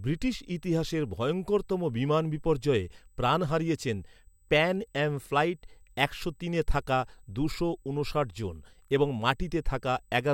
British ইতিহাসের ভয়ঙ্করতম বিমান বিপর্যয়ে প্রাণ হারিয়েছেন, প্যান অ্যাম ফ্লাইট একশো তিনে থাকা দুশো ঊনষাট জন, এবং মাটিতে থাকা এগারো